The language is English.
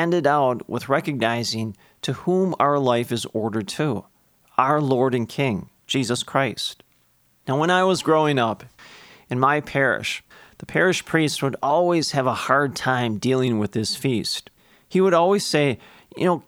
ended out with recognizing to whom our life is ordered to our Lord and King, Jesus Christ. Now, when I was growing up in my parish, the parish priest would always have a hard time dealing with this feast. He would always say, you know,